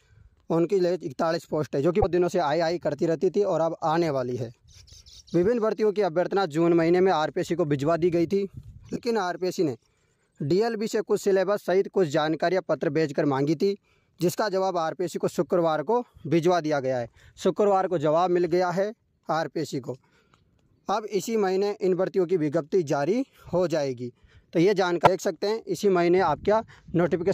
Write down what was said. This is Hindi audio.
उनकी इकतालीस पोस्ट है जो कि बहुत दिनों से आई आई करती रहती थी और अब आने वाली है विभिन्न भर्तियों की अभ्यर्थना जून महीने में आरपीएसी को भिजवा दी गई थी लेकिन आरपीएसी ने डीएलबी से कुछ सिलेबस सहित कुछ जानकारियाँ पत्र भेजकर मांगी थी जिसका जवाब आरपीएसी को शुक्रवार को भिजवा दिया गया है शुक्रवार को जवाब मिल गया है आर को अब इसी महीने इन भर्तियों की विज्ञप्ति जारी हो जाएगी तो ये जानकारी देख सकते हैं इसी महीने आपका नोटिफिकेशन